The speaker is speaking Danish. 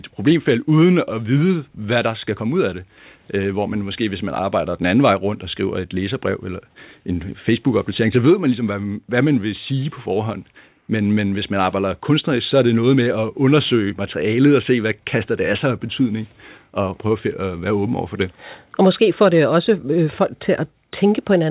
et problemfelt uden at vide, hvad der skal komme ud af det. Øh, hvor man måske, hvis man arbejder den anden vej rundt og skriver et læserbrev eller en Facebook-opdatering, så ved man ligesom, hvad, hvad man vil sige på forhånd. Men, men hvis man arbejder kunstnerisk, så er det noget med at undersøge materialet og se, hvad kaster det af sig af betydning, og prøve at være åben over for det. Og måske får det også øh, folk til at tænke på en